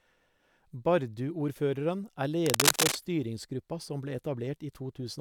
Bardu-ordføreren er leder for styringsgruppa som ble etablert i 2004.